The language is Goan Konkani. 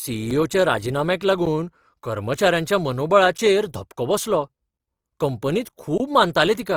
सी. ई. ओ. च्या राजिनाम्याक लागून कर्मचाऱ्यांच्या मनोबळाचेर धपको बसलो. कंपनींत खूब मानताले तिका.